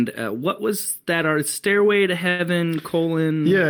uh, what was that? Our Stairway to Heaven colon. Yeah,